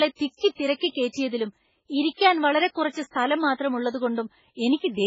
തിക്കി തിരക്കി കേറ്റിയതിലും ഇരിക്കാൻ വളരെ കുറച്ച് സ്ഥലം മാത്രം ഉള്ളതുകൊണ്ടും എനിക്ക്